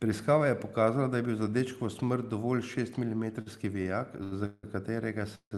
Preiskava je pokazala, da je bil za dečkovo smrt dovolj šestmilimetrski vijak, za katerega se